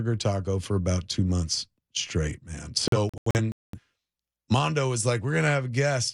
taco for about two months straight, man. So when Mondo was like, "We're gonna have a guest,